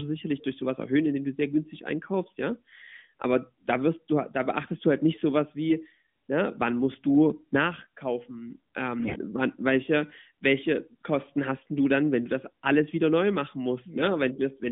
sicherlich durch sowas erhöhen, indem du sehr günstig einkaufst, ja. Aber da wirst du, da beachtest du halt nicht sowas wie, ne, wann musst du nachkaufen? Ähm, ja. wann, welche, welche Kosten hast du dann, wenn du das alles wieder neu machen musst, ne? ja. ne? Wenn du das, wenn